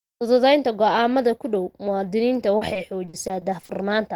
Fududeynta go'aamada ku dhow muwaadiniinta waxay xoojisaa daahfurnaanta.